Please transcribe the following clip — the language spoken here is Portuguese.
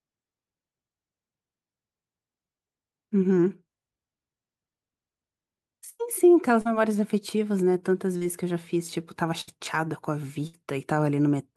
Uhum. Sim, sim, aquelas memórias afetivas, né? Tantas vezes que eu já fiz, tipo, tava chateada com a vida e tava ali no